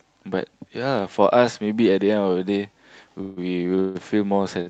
but ya for us maybe at the end of the day we will feel more